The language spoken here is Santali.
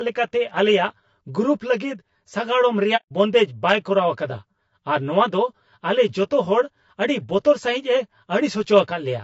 ᱞᱮᱠᱟᱛᱮ ᱟᱞᱮᱭᱟᱜ ᱜᱨᱩᱯ ᱞᱟᱹᱜᱤᱫ ᱥᱟᱜᱟᱲᱚᱢ ᱨᱮᱭᱟᱜ ᱵᱚᱱᱫᱮᱡ ᱵᱟᱭ ᱠᱚᱨᱟᱣ ᱟᱠᱟᱫᱟ ᱟᱨ ᱱᱚᱶᱟ ᱫᱚ ᱟᱞᱮ ᱡᱚᱛᱚ ᱦᱚᱲ ᱟᱹᱰᱤ ᱵᱚᱛᱚᱨ ᱥᱟᱹᱦᱤᱡ ᱮ ᱟᱹᱲᱤᱥ ᱦᱚᱪᱚ ᱟᱠᱟᱫ ᱞᱮᱭᱟ